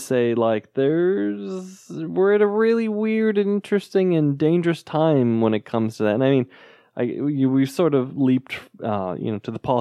say, like, there's we're at a really weird and interesting and dangerous time when it comes to that. And I mean, I, we sort of leaped, uh, you know, to the